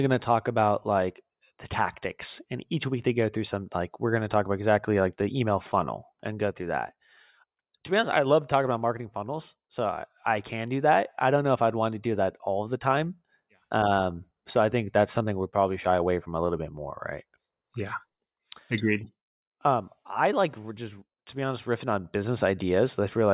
going to talk about like the tactics and each week they go through some like we're going to talk about exactly like the email funnel and go through that to be honest i love talking about marketing funnels so i, I can do that i don't know if i'd want to do that all the time yeah. um, so i think that's something we'd probably shy away from a little bit more right yeah Agreed. Um, I like just to be honest, riffing on business ideas. If we're